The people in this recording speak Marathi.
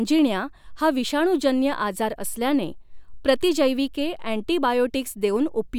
कांजिण्या हा विषाणूजन्य आजार असल्याने प्रतिजैविके अँटीटिबायोटिक्स देऊन उपयोग